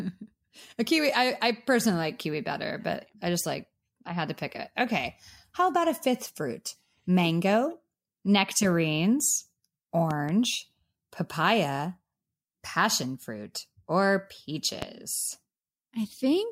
a kiwi, I, I personally like kiwi better, but I just like, I had to pick it. Okay. How about a fifth fruit? Mango, nectarines, orange, papaya, passion fruit, or peaches? I think